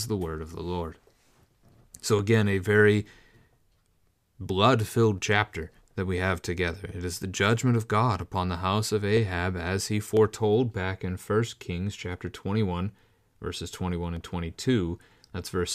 the word of the Lord. So, again, a very blood filled chapter that we have together. It is the judgment of God upon the house of Ahab as he foretold back in 1 Kings chapter 21 verses 21 and 22 that's verse